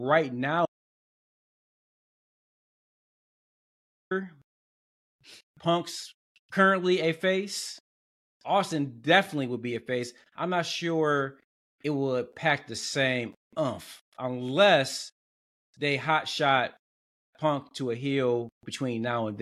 right now, older, Punk's currently a face. Austin definitely would be a face. I'm not sure it would pack the same umph unless they hot shot Punk to a heel between now and